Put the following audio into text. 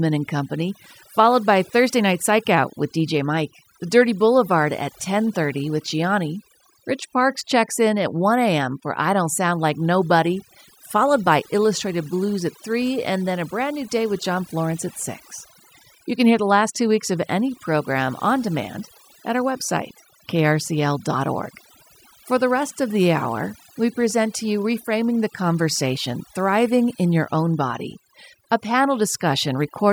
and Company, followed by Thursday Night Psych Out with DJ Mike, The Dirty Boulevard at 10.30 with Gianni, Rich Parks checks in at 1 a.m. for I Don't Sound Like Nobody, followed by Illustrated Blues at 3, and then A Brand New Day with John Florence at 6. You can hear the last two weeks of any program on demand at our website, krcl.org. For the rest of the hour, we present to you Reframing the Conversation Thriving in Your Own Body, a panel discussion recorded